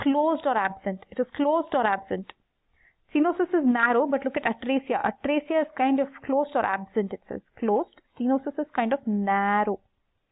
closed or absent. It is closed or absent. Stenosis is narrow, but look at atresia. Atresia is kind of closed or absent itself. Closed. Stenosis is kind of narrow.